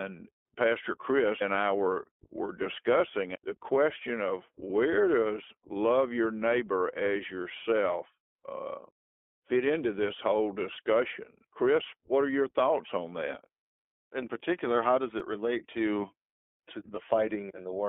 Pastor Chris and I were, were discussing the question of where does love your neighbor as yourself uh, fit into this whole discussion? Chris, what are your thoughts on that? in particular, how does it relate to to the fighting and the war